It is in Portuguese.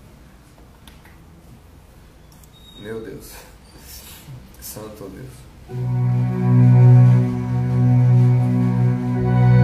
Meu Deus. Santo Deus.